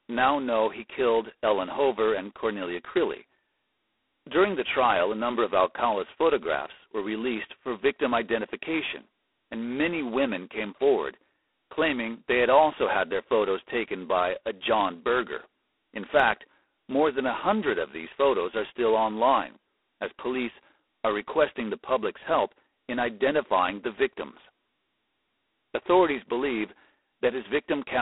now know he killed Ellen Hover and Cornelia Crilly. During the trial, a number of Alcala's photographs were released for victim identification, and many women came forward claiming they had also had their photos taken by a John Berger. In fact, more than a hundred of these photos are still online, as police are requesting the public's help in identifying the victims. Authorities believe that his victim count